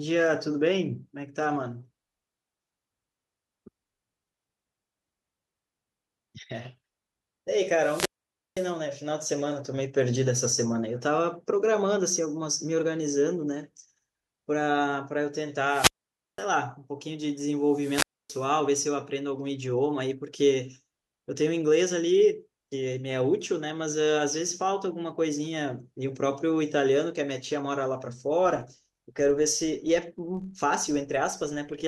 dia, tudo bem? Como é que tá, mano? Ei, cara, né? Final de semana, eu tô meio perdido essa semana. Eu tava programando assim algumas, me organizando, né? para para eu tentar, lá, um pouquinho de desenvolvimento ver se eu aprendo algum idioma aí, porque eu tenho inglês ali, que me é útil, né? Mas eh, às vezes falta alguma coisinha. E o próprio italiano, que a minha tia mora lá para fora, eu quero ver se. E é hum, fácil, entre aspas, né? Porque